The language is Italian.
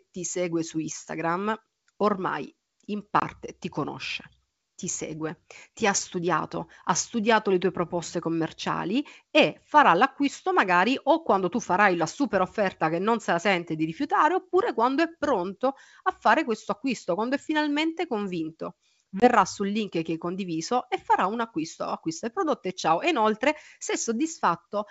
ti segue su Instagram ormai in parte ti conosce ti segue, ti ha studiato, ha studiato le tue proposte commerciali e farà l'acquisto magari o quando tu farai la super offerta che non se la sente di rifiutare oppure quando è pronto a fare questo acquisto, quando è finalmente convinto. Verrà sul link che hai condiviso e farà un acquisto, acquista il prodotto e ciao. E inoltre, se soddisfatto,